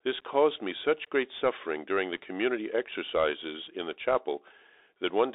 This caused me such great suffering during the community exercises in the chapel that one